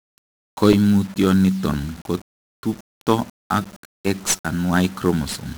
Koimutioniton kotupto ak X and Y chromosomes